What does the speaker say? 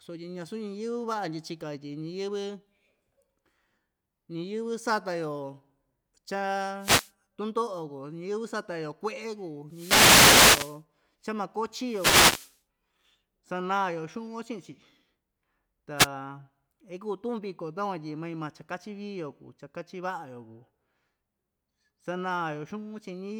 sutyi ñasu ñiyɨ́vɨ va'a ndyachika‑yo tyi ñiyɨ́vɨ ñiyɨ́vɨ sata‑yo cha tundo'o kuu ñiyɨ́vɨ sata‑yo kue'e kuu ñiyɨ́vɨ sata‑yo cha makoo chio kuu sanaa‑yo xu'un chi'in‑chi ta ikuu tu'un viko takuan tyi mañi maa chakachi viio kuu chakachi va'a‑yo kuu sanaa‑yo xu'un chi'in